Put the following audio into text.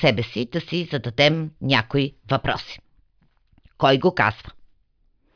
себе си да си зададем някои въпроси. Кой го казва?